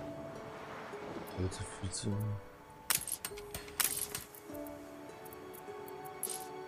Zu viel zu.